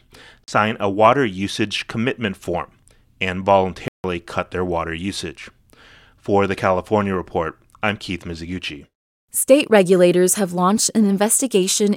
sign a water usage commitment form and voluntarily cut their water usage. For the California Report, I'm Keith Mizuguchi. State regulators have launched an investigation